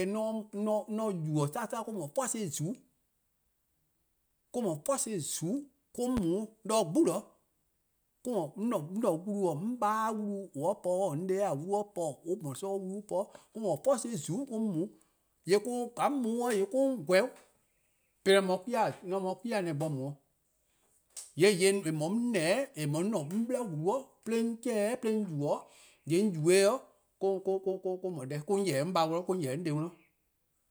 deh 'on 'ye-a 'sa'sa., mo-: no first :zuke'. Mor-: no first :zuku' 'on mu 'de 'gbu. Mo-: 'an-a: wlu, 'on :baa-a wlu-: 'on 'de-a wlu or po-a-: an po-a wlu or po-a-: me ne-a 'sororn, me-' no first :zuku' 'on mu-', :ka 'on mu-a :yee' mo-: 'on :gweh 'de. 'de jorwor: an mu de 'kwi-a ne bo mu-'. :yee' :yeh :eh no-a neh, :eh no-a 'on 'bli wlu 'de on chean'-a' 'de 'on yubo-a, :yee' 'on yubo-eh mo-: :mor deh 'on :yeh-dih 'de 'on :baa 'worn, 'on :yeh 'de 'on 'de 'worn.